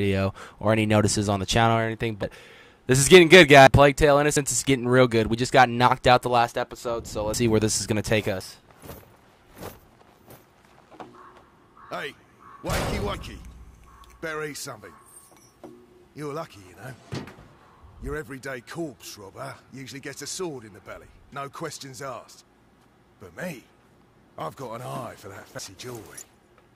video or any notices on the channel or anything. But this is getting good, guys. A Plague Tale Innocence is getting real good. We just got knocked out the last episode, so let's see where this is going to take us. Hey, wakey wakey. Better eat something. You're lucky, you know. Your everyday corpse robber usually gets a sword in the belly, no questions asked. But me, I've got an eye for that fancy jewelry.